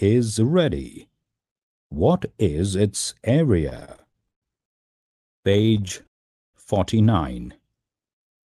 is ready. What is its area? Page 49.